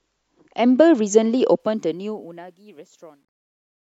Amber recently opened a new Unagi restaurant